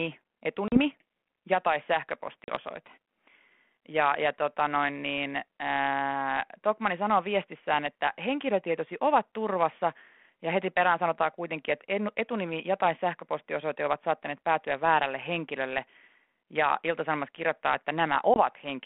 etunimi ja tai sähköpostiosoite. Ja, ja tota noin niin, ää, Tokmani sanoo viestissään, että henkilötietosi ovat turvassa ja heti perään sanotaan kuitenkin, että etunimi ja tai sähköpostiosoite ovat saattaneet päätyä väärälle henkilölle. Ja Ilta-Sanomat kirjoittaa, että nämä ovat